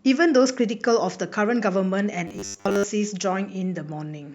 even those critical of the current government and its policies joined in the mourning